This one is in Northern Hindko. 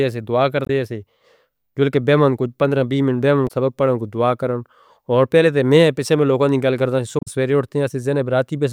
ہیں، دعا کردے ہیں، جو لکھے بیمان، پندرہ بیس منٹ بیمان، سبک پڑھنے کو دعا کرن، اور پہلے دن ہے، پہلے سے میں لوگوں دی گال کردا ہیں۔ صبح سویرے اٹھدے ہیں، اسی زینے براتی پیسے